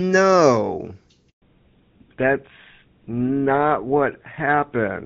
No, that's not what happened.